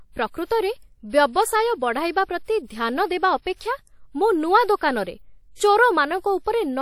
ପ୍ରକୃତରେ ବ୍ୟବସାୟ ବଢ଼ାଇବା ପ୍ରତି ଧ୍ୟାନ ଦେବା ଅପେକ୍ଷା, ମୋ ନୂଆ ଦୋକାନରେ, ଚୋରମାନଙ୍କ ଉପରେ